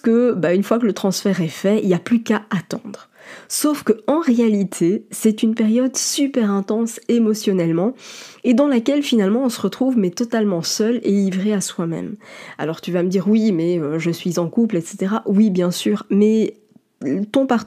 que bah, une fois que le transfert est fait, il n'y a plus qu'à attendre. Sauf que en réalité, c'est une période super intense émotionnellement et dans laquelle finalement on se retrouve mais totalement seul et ivré à soi-même. Alors tu vas me dire oui, mais euh, je suis en couple, etc. Oui, bien sûr, mais ton